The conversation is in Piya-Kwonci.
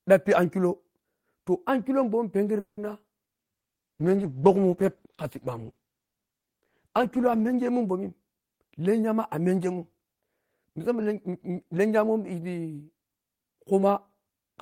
dhappi ankilo to ankilo bomi pengirna mengi bhumun peep kha sibbamun ankilo amenghemun bomi lennya ma a menegemun musam “aa” lennyamun wa dhiti khuma